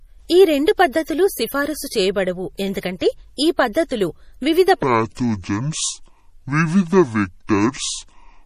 ఈ రెండు పద్ధతులు సిఫారసు చేయబడవు ఎందుకంటే ఈ పద్ధతులు వివిధ పాథోజన్స్, వివిధ వెక్టర్స్,